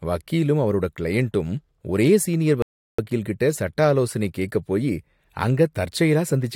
வக்கீலும் அவரோட கிளையண்டும் ஒரே சீனியர் வக்கீல் கிட்ட சட்ட ஆலோசனை கேக்கப் போயி அங்க தற்செயலா